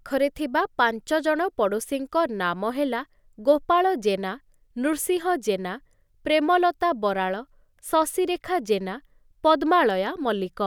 ପାଖରେ ଥିବା ପାଞ୍ଚଜଣ ପଡ଼ୋଶୀଙ୍କ ନାମ ହେଲା ଗୋପାଳ ଜେନା, ନୃସିଂହ ଜେନା, ପ୍ରେମଲତା ବରାଳ, ଶଶିରେଖା ଜେନା, ପଦ୍ମାଳୟା ମଲ୍ଲିକ ।